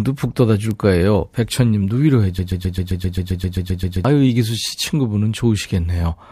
북돋아 줄 거예요. 백천님도 위로해 아유 이기수 씨 친구분은 좋으시겠네요.